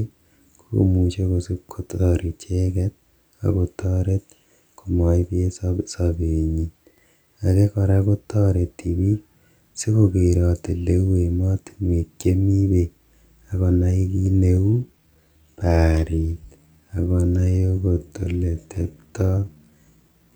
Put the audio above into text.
komuchi kosibkosor icheket akotoret amaibet sabenyi. Ake kora kotareti bik sikokerot oleu emotinek chemi beek akonai kit neu baarit akonai akot oleteptoi